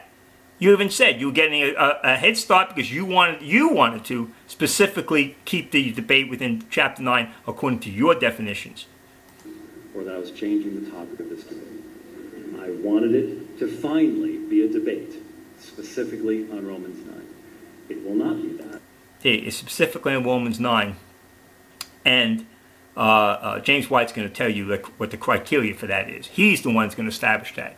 You even said you were getting a, a, a head start because you wanted, you wanted to specifically keep the debate within Chapter 9 according to your definitions. Or that I was changing the topic of this debate. I wanted it to finally be a debate, specifically on Romans 9. It will not be that. Hey, it's specifically on Romans 9. And uh, uh, James White's going to tell you what the criteria for that is. He's the one that's going to establish that.